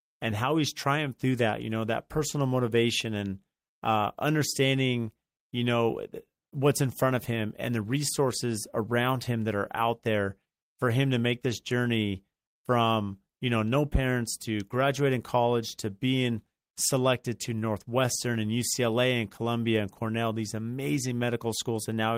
and how he's triumphed through that. You know that personal motivation and uh, understanding. You know what's in front of him and the resources around him that are out there for him to make this journey from you know no parents to graduating college to being selected to Northwestern and UCLA and Columbia and Cornell these amazing medical schools and now